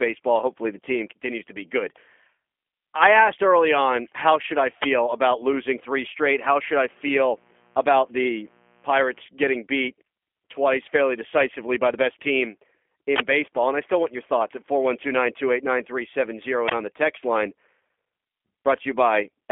baseball. Hopefully the team continues to be good. I asked early on, how should I feel about losing three straight? How should I feel about the Pirates getting beat twice fairly decisively by the best team in baseball. And I still want your thoughts at 412-928-9370 and on the text line. Brought to you by